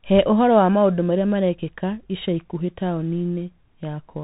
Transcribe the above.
He ũhoro wa maũndũ marĩa marekĩka ica ikuhĩ taũni-inĩ yakwa.